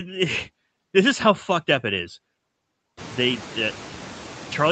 it, this is how fucked up it is. They that Charlie's